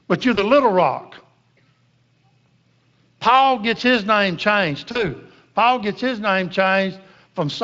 but you're little rock. Paul gets his name changed too. Paul gets his name changed from